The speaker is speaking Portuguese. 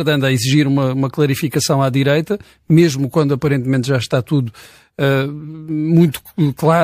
anda a exigir uma, uma clarificação à direita, mesmo quando aparentemente já está tudo uh, muito claro,